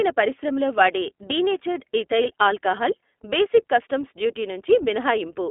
పరిశ్రమలో వాడే denatured ethyl alcohol basic customs duty నుంచి మినహాయింపు.